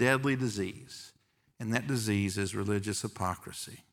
deadly disease, and that disease is religious hypocrisy.